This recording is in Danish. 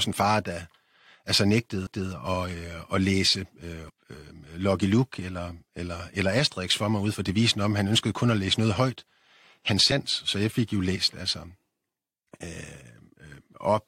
også en far, der altså nægtede at, øh, at læse øh, øh, Lucky Luke eller, eller, eller Asterix for mig ud for devisen om, han ønskede kun at læse noget højt, han selv interessant. Så jeg fik jo læst altså, øh, øh op